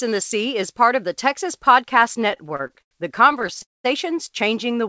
and the Sea is part of the Texas Podcast Network, the conversations changing the